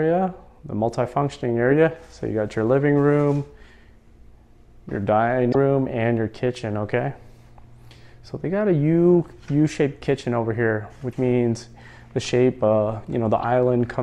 area the multifunctioning area. So you got your living room, your dining room, and your kitchen, okay? So they got a U, U-shaped kitchen over here, which means the shape, uh, you know, the island comes